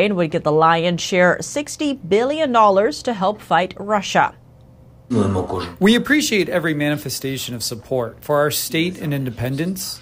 would get the lion's share $60 billion to help fight Russia. We appreciate every manifestation of support for our state and independence